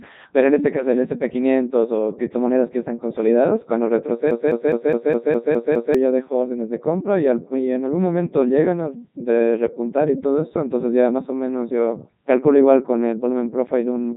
Pero en este caso, el SP500 o criptomonedas que están consolidadas, cuando retroceden, ya dejo órdenes de compra y, al- y en algún momento llegan a de repuntar y todo eso, entonces ya más o menos yo calculo igual con el volumen profile un